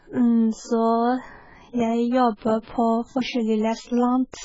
Så jeg jobber på forskjellige restauranter